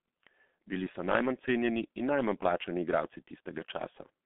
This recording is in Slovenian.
Bili so najmanj cenjeni in najmanj plačani igralci tistega časa.